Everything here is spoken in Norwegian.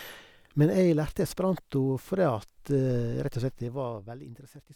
Men jeg lærte esperanto fordi at rett og slett jeg var veldig interessert i